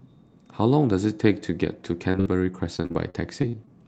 How Long Does IT Take to get to Canberra Crescent By Taxi